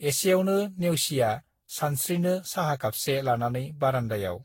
एसेयावनो नेउसिया सानस्त्रिनो साहा खापसे लानानै बारान्दायाव